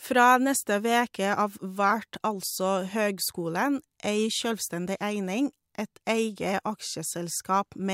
Frå neste veke av vert altså høgskulen ei sjølvstendig eining, eit eige aksjeselskap